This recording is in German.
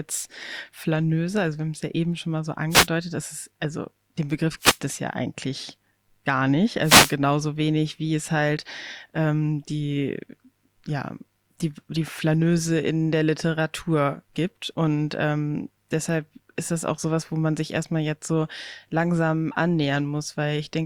jetzt Flaneuse? Also wir haben es ja eben schon mal so angedeutet, dass es, also den Begriff gibt es ja eigentlich gar nicht. Also genauso wenig, wie es halt ähm, die, ja, die, die Flaneuse in der Literatur gibt. Und ähm, deshalb ist das auch sowas, wo man sich erstmal jetzt so langsam annähern muss, weil ich denke